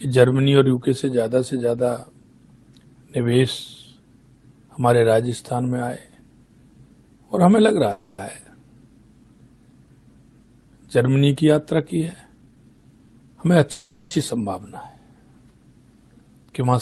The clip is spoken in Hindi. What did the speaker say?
कि जर्मनी और यूके से ज़्यादा से ज़्यादा निवेश हमारे राजस्थान में आए और हमें लग रहा है जर्मनी की यात्रा की है हमें अच्छी संभावना है आपके वहां